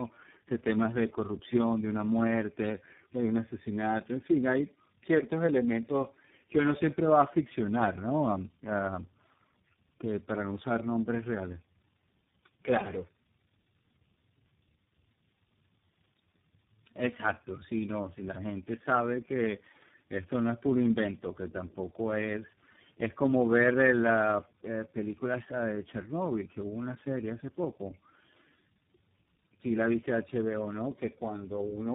De temas de corrupción, de una muerte, que hay un asesinato, en fin, hay ciertos elementos que uno siempre va a ficcionar, ¿no? A- a- que para no usar nombres reales. Claro. Exacto, sí, no, si la gente sabe que esto no es puro invento, que tampoco es, es como ver eh, la eh, película esa de Chernobyl, que hubo una serie hace poco, si la viste de H B o ¿no? Que cuando uno,